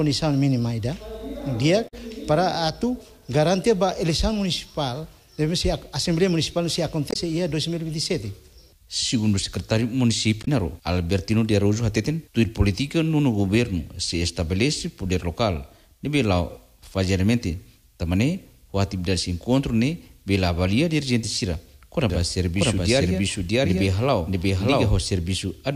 condição mínima ida. Dia para atu garantia ba eleição municipal, deve se assembleia municipal se acontece iya ia 2027. Segundo o secretário do município Ainaro, Albertino de Araújo Hateten, tuir política no governo se estabelece poder local. Nebe lau, fagermente, tamane, o atividade se encontro ne bilavalia de ba servisu diaria ne be halau liga ho servisu